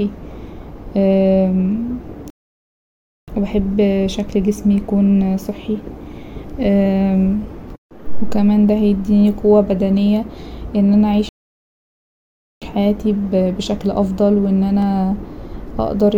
وبحب شكل جسمي يكون صحي وكمان ده هيديني قوة بدنية ان انا اعيش حياتي بشكل افضل وان انا اقدر